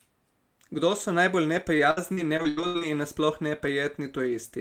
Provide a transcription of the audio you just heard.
Kdo so najbolj neprijazni, nevljudni in na sploh neprijetni turisti?